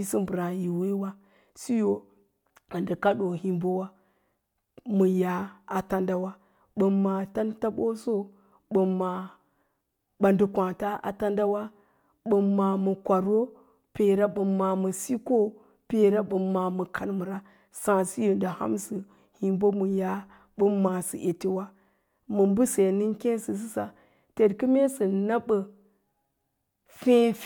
tisə mbaráá yi wa. Siyo ndə kadoo himbowa ma ya'a a tandana mbən ma'á tantaɓoso ma ɓanda kwááta a tandawa. Mbən ma'á ma kwaro peera mbən ma'á ma sikoo peera mbən ma'á ma kanməra. Siyo ndə hansə ya'a ma himbo mbən ma'ásə etewa. Ma mbəseyaa nən kéesəsa tetkə mee sən na mbə féé-féé